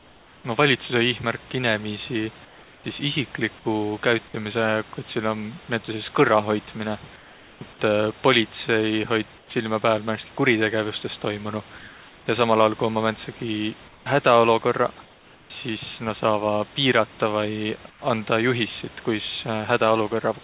No valitsusõ iihmärk inemiisi sis isikliku käütümise kotsilõ om näütüses kõrra hoitminõ. Et politsei hoit silmä pääl määnestki kuritegevust es toimunuq ja samal aol ku ummaq määndsegiq hädäolokõrraq sis näq saavaq piiradaq vai andaq juhisit kuis hädäolokõrra